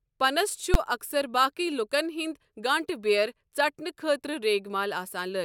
پنَس چھُ اکثر باقی لوکَن ہنٛدۍ گانٛٹہٕ بیٛٲر ژٹنہٕ خٲطرٕ ریگمال آسان